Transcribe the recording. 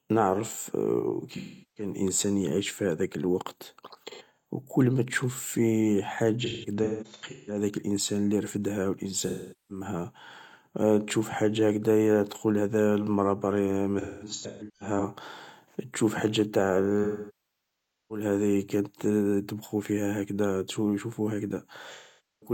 نعرف الانسان يعيش في هذاك الوقت و كل ما تشوف في حاجة هكذايا تتخيل هذاك اللي رفدها و الانسان خدمها تشوف حاجة هكذيا تقول هاذ المرا مثلا استعملتها تشوف حاجة انتاع هاذي كانت طبخو فبها هكذا، تشوف هكذا، كل